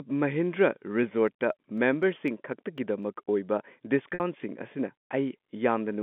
ꯃꯍꯤꯟꯗ꯭ꯔ ꯔꯤꯖꯣꯔꯠꯇ ꯃꯦꯝꯕꯔꯁꯤꯡꯈꯛꯇꯒꯤꯗꯃꯛ ꯑꯣꯏꯕ ꯗꯤꯁꯀꯥꯎꯟꯠꯁꯤꯡ ꯑꯁꯤꯅ ꯑꯩ ꯌꯥꯝꯅ